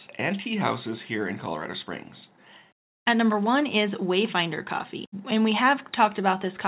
and tea houses here in Colorado Springs. At number one is Wayfinder Coffee. And we have talked about this